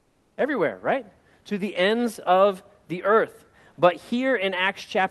Everywhere, right? To the ends of the earth. But here in Acts chapter